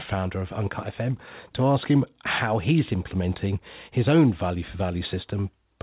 founder of Uncut FM, to ask him how he's implementing his own value for value system,